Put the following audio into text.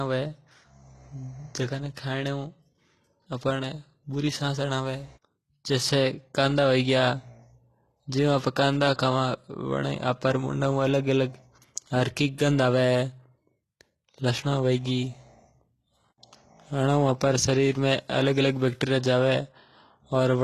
हव्वे जिका ने खानवा हु अपने बुरी सास आणवे। जेसे कांदा है गिया लसना है गिया वणा ने खानवा सास में तकलीफ होई सके। कांदा खानवा हु मुंडो बासे और सास में भी